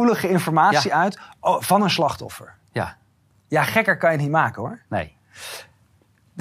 informatie uit oh, van een slachtoffer. Ja. ja, gekker kan je niet maken hoor. Nee. Er